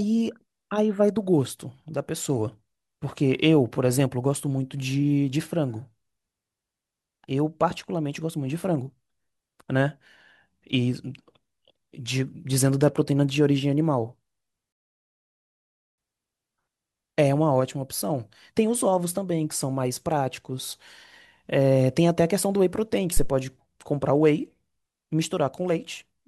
Aí, aí vai do gosto da pessoa. Porque eu, por exemplo, gosto muito de, de frango. Eu, particularmente, gosto muito de frango, né? E de- dizendo da proteína de origem animal. É uma ótima opção. Tem os ovos também, que são mais práticos. É, tem até a questão do whey protein, que você pode comprar whey, misturar com leite